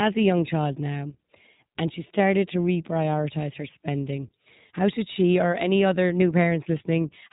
a young child now and she started to reprioritize her spending. How should she or any other new parents listening,